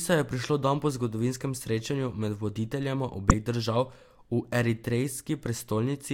je prišlo dan po zgodovinskem srečanju med voditeljema obeh držav v eritrejski prestolnici